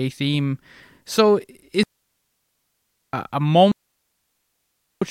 theme. So, is a moment approach